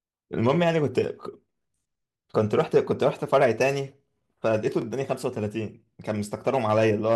المهم يعني كنت كنت رحت كنت رحت فرع تاني فلقيته اداني 35 كان مستكترهم عليا اللي هو